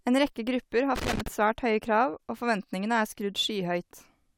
En rekke grupper har fremmet svært høye krav, og forventningene er skrudd skyhøyt.